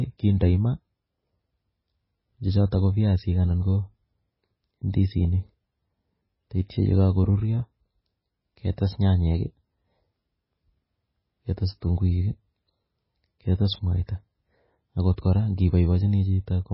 kindoi maa chechotok ko biasik anan ko indisinik yeityo yekokoruryo ketes nyanyik, ketes itung'uik, ketes mwaita akot kora ng'iboiboenchini chito